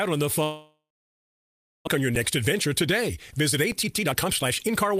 out on the fun. on your next adventure today. Visit att.com slash in-car